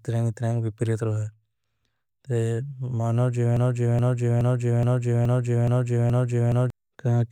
त्रेंग त्रेंग। विपिरेत रहो मानों जीवनने